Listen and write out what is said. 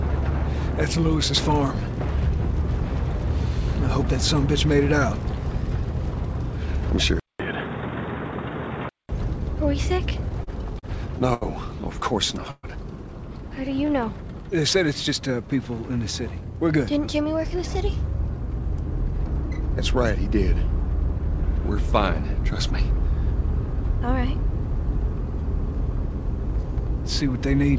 That's Lewis's farm hope that some bitch made it out. I'm sure he did. Are we sick? No, of course not. How do you know? They said it's just uh, people in the city. We're good. Didn't Jimmy work in the city? That's right, he did. We're fine, trust me. All right. Let's see what they need.